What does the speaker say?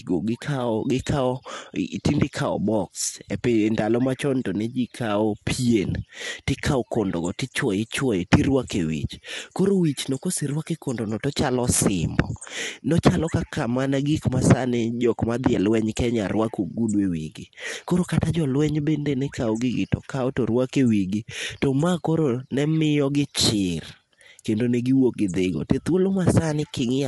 gikawo tinde ikawo boks, ndalo machon to ne ji kawo pien, tikawo kondogo ti chuoye ichuoye tirwako e wich. Koro e wichno koserwaki kondono, tochalo osimbo. Nochalo kaka mana gik masani jok madhi e lweny Kenya rwako ogudu e wigi. Koro kata jolweny bende ne kawo gigi to kawo to rwako e wigi, to ma koro ne miyo gi chir, kendo ne giwuok gidhi go to ethuolo masani king'iyo